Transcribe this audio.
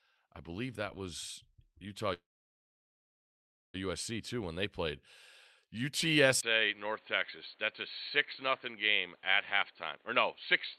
I believe that was Utah USC too when they played. UTSA North Texas. That's a 6 nothing game at halftime. Or no, 6 3 game at halftime.